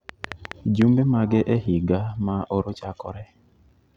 jumbe mage e higa ma oro chakore